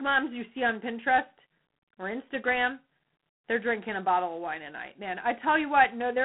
moms you see on Pinterest or Instagram, they're drinking a bottle of wine a night. Man, I tell you what, no, there